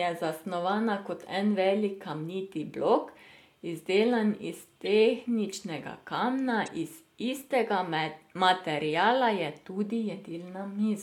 zasnovana kot en velik kamniti blok, izdelan iz tehničnega kamna, iz istega materiala je tudi jedilna miza.